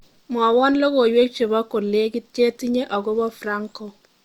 Mwowo logoiwek chebo kolekit chetinye akobo Franco